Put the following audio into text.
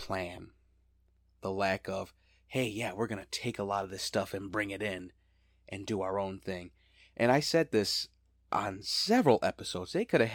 plan, the lack of, hey, yeah, we're going to take a lot of this stuff and bring it in and do our own thing. And I said this on several episodes. They could have